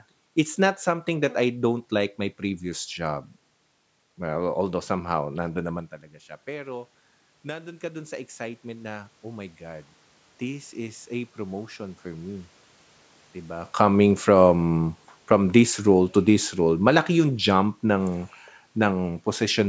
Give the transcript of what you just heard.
it's not something that I don't like my previous job. Well, although somehow, nandoon naman talaga siya. Pero, nandun ka dun sa excitement na, oh my God, this is a promotion for me. Diba? Coming from from this role to this role, malaki yung jump ng ng position